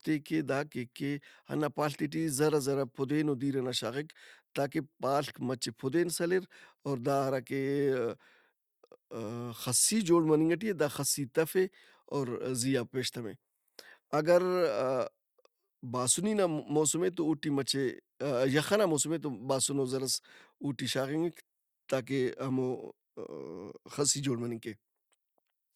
کہ داکہ کہ ہنّا پاڷت ئے ٹی زرہ زرہ پُدینو دِیر ئنا شاغِک تاکہ پالک مچہ پُدین سلِر۔ اور دا ہراکہ ا-ا- خسی جوڑ مننگٹی اے دا خسی تفہِ اور زی آ پیش تمّہِ۔ اگر آ-ا- باسنی نا موسم اے تو اوٹی مچہ یخ ئنا موسم اے توباسُن او زرس اوٹی شاغِنگک تاکہ ہمو ا-ا- خسی جوڑ مننگ کے۔